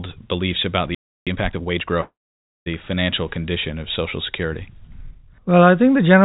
beliefs about the impact of wage growth the financial condition of Social Security? Well, I think the general